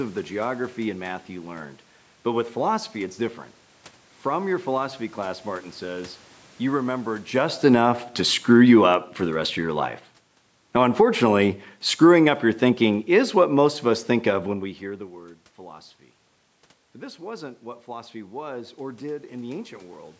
of the geography and math you learned. But with philosophy, it's different. From your philosophy class, Martin says, you remember just enough to screw you up for the rest of your life. Now, unfortunately, screwing up your thinking is what most of us think of when we hear the word philosophy. But this wasn't what philosophy was or did in the ancient world,